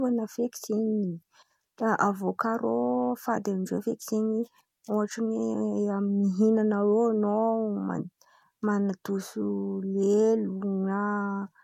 feky zen̈y in̈y. Avio kà rô fady am-drô feky zen̈y, ohatra hoe: mihin̈ana eo an̈ao o ma man̈adoso lelo na